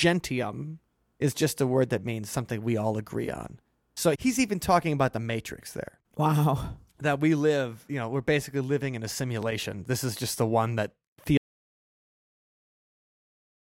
gentium is just a word that means something we all agree on. So he's even talking about the matrix there. Wow that we live, you know, we're basically living in a simulation. This is just the one that feels